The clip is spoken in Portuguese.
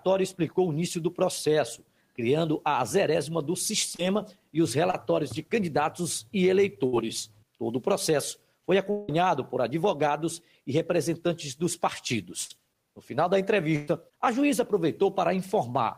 cartório explicou o início do processo, criando a zerésima do sistema e os relatórios de candidatos e eleitores. Todo o processo foi acompanhado por advogados e representantes dos partidos. No final da entrevista, a juíza aproveitou para informar